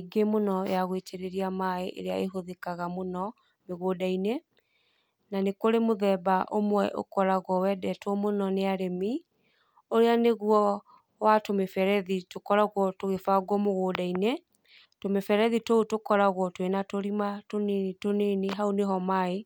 mĩingĩ mũno ya gũitĩrĩria maaĩ ĩrĩa ĩhũthikaga mũno mĩgũnda-inĩ, na nĩ kũrĩ mũthemba ũmwe wendetwo mũno nĩ arĩmi, ũrĩa nĩguo wa tũmĩberethi tũkoragwo tũgĩbangwo mũgũnda-inĩ. Tumĩberethi tũu tũkoragwo twĩna tũrima tũnini tũnini hau nĩ ho maaĩ